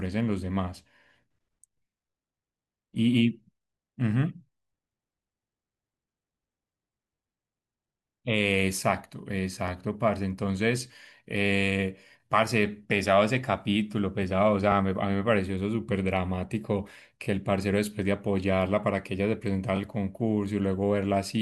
ofrecen los demás. Y, y ujú. Eh, Exacto, exacto, parce. Entonces, eh, parce, pesado ese capítulo, pesado. O sea, me- a mí me pareció eso súper dramático que el parcero, después de apoyarla para que ella se presentara al concurso y luego verla así,